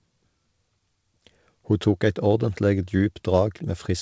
Ho tok eit ordentleg djupt drag med frisk